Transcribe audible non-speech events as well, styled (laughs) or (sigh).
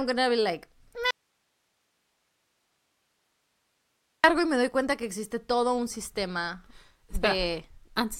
gonna be like, meh. descargo y me doy cuenta que existe todo un sistema (laughs) Antes